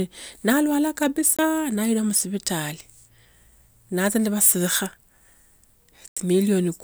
,nalwala kabisaaaa, nayirwa musivitali. Natsya nivasirikha ne, tsi million